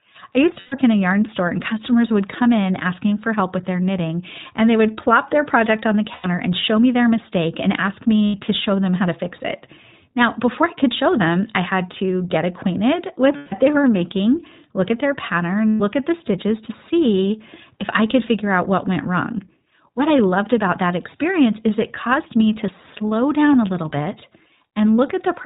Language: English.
I used to work in a yarn store and customers would come in asking for help with their knitting and they would plop their project on the counter and show me their mistake and ask me to show them how to fix it. Now, before I could show them, I had to get acquainted with they were making, look at their pattern, look at the stitches to see if I could figure out what went wrong. What I loved about that experience is it caused me to slow down a little bit and look at the